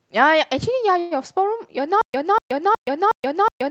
ya actually ya your storeroom your now